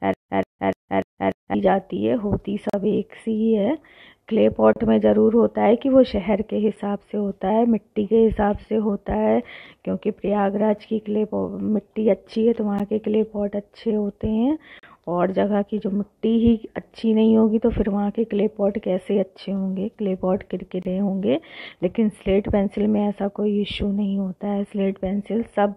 दी जाती है होती सब एक सी ही है क्ले पॉट में ज़रूर होता है कि वो शहर के हिसाब से होता है मिट्टी के हिसाब से होता है क्योंकि प्रयागराज की क्ले मिट्टी अच्छी है तो वहाँ के क्ले पॉट अच्छे होते हैं और जगह की जो मिट्टी ही अच्छी नहीं होगी तो फिर वहाँ के क्ले पॉट कैसे अच्छे होंगे क्ले पॉट किरकिरे होंगे लेकिन स्लेट पेंसिल में ऐसा कोई इशू नहीं होता है स्लेट पेंसिल सब